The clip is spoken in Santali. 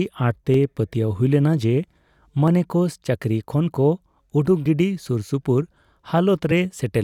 ᱟᱸᱴᱛᱮᱭ ᱯᱟᱹᱛᱤᱭᱟᱣ ᱦᱩᱭᱞᱮᱱᱟ ᱡᱮ ᱢᱟᱱᱮᱠᱚᱥ ᱪᱟᱹᱠᱨᱤ ᱠᱷᱚᱱᱠᱚ ᱩᱰᱩᱠ ᱜᱤᱰᱤ ᱥᱩᱨᱥᱩᱯᱩᱨ ᱦᱟᱞᱚᱛ ᱨᱮᱭ ᱥᱮᱴᱮᱨ